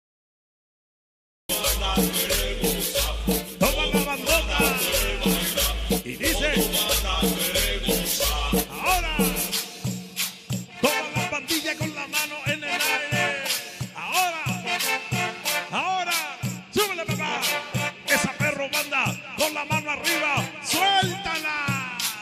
Toma la bandota. Y dice. Ahora. Toma la pandilla con la mano en el aire. Ahora. Ahora. Súbele, papá. Esa perro banda con la mano arriba. Suéltala.